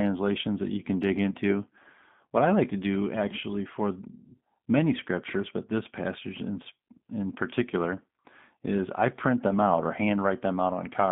translations that you can dig into. What I like to do, actually, for many scriptures, but this passage in, in particular, is I print them out or handwrite them out on